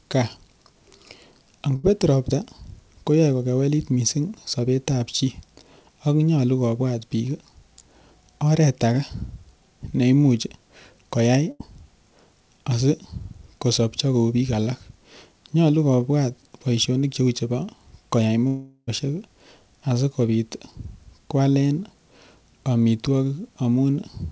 gaa. Ango bet ropta koyai kokewelit mising sobet ab chi ak nyolu kobwat biik oret age neimuch koyai asikosopcho kou biik alak. Nyolu kobwat bosionik cheu koyai mung'arosiek asikobit koalen amitwogik amun